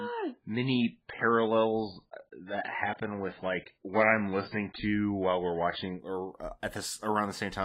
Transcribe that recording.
oh many parallels uh, that happen with like what I'm listening to while we're watching or uh, at this around the same time